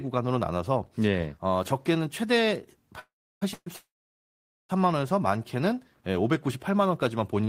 구간으로 나눠서 네. 어, 적게는 최대 83만 원에서 많게는 598만 예, 원까지만 본인이